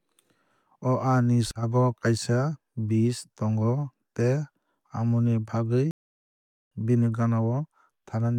O aa ni sago kaisa bish tongo tei amoni bagwui bini gana o thanani